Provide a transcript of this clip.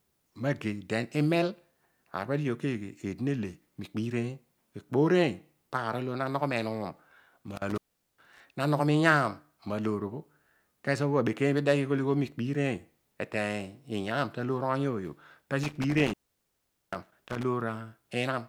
mageiy then imel. Aar obho adighi o keeghe eedi neleiy ikpo ireiny ikpo ireiy na nogho meenuum ma na nogho abekeiy igghe ighol ikpo iireiny eteiy iyaam taloor oiy ooy obho taloor inam